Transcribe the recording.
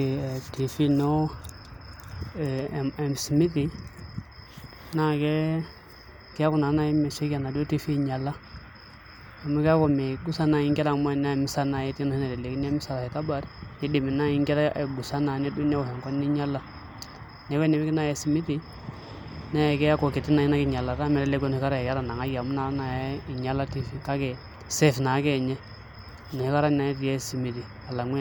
TV ino esimiti naa keeku naa mesioki enaduo TV ainyiala amu keeku migusa naai nkera amu tenaa emisa naai etii ashu enoshi naiteleikini kabaat niidim naai aigusa neosh enkop ninyiala, neeku inipik naai esimiti naa keeku kiti naa ina kinyialata meteleku akeeku enoshi kata aa eketanang'aki amu ina kata naa eeku inyiala TV kake safe naa ake ninye enoshi kata naa etii esimiti alang'u